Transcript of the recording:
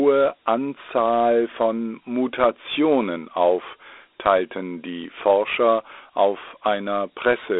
hohe Anzahl von Mutationen auf, teilten die Forscher auf einer